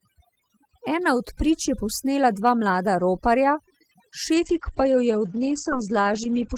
Ena od prič je posnela dva mlada roparja, Šefik pa jo je odnesel z lažjimi